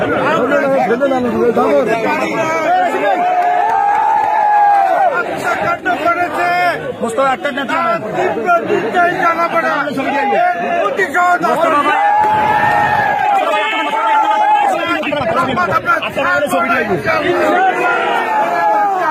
মোস্তফা একটা